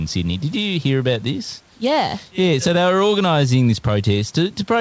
in Sydney. Did you hear about this? Yeah. Yeah, so they were organising this protest to, to